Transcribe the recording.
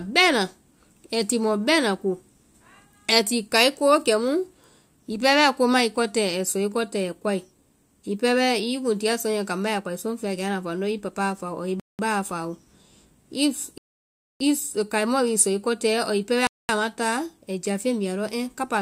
bɛna, ai ti mɔ bɛna ko, ai ti kai ko kɛmu hiŋi pɛɛ bɛɛ ko maã i kɔtɛɛ ai sɔ i kɔtɛɛ ai koai. Hiŋi pɛɛ bɛɛ. hiŋi i kuŋ tia suɔ niyɛ kambá ya kpai soŋfɛa, kɛ anda fɔ andɔ i papa fáa ɔɔ i bá a faao, kai mɔɔ́ bhii i sɔ i kɔtɛɛ, hiŋi pɛɛ bɛɛ ma kuŋ táa, ai jáfeŋ bi alɔ ehɛ, kápá